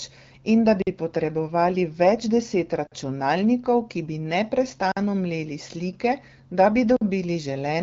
in da bi potrebovali več deset računalnikov, ki bi neprestano mleli slike, da bi dobili želene